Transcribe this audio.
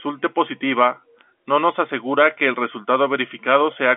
resulte positiva, no nos asegura que el resultado verificado sea